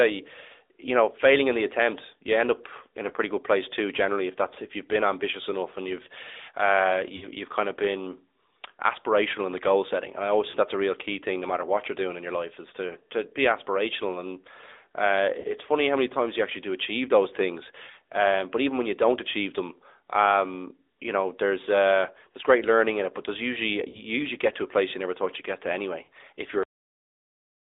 say you know, failing in the attempt, you end up in a pretty good place too. Generally, if that's if you've been ambitious enough and you've uh, you, you've kind of been aspirational in the goal setting, and I always that's a real key thing, no matter what you're doing in your life, is to to be aspirational. And uh, funny how many times you actually do achieve those things, um, but even when you don't achieve them, um, you know, there's uh, there's great learning in it, but there's usually you usually get to a place you never thought you'd get to anyway. If you were been